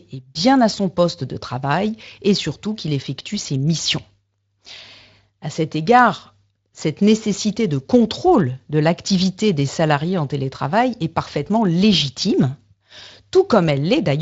est bien à son poste de travail et surtout qu'il effectue ses missions. À cet égard, cette nécessité de contrôle de l'activité des salariés en télétravail est parfaitement légitime tout comme elle l'est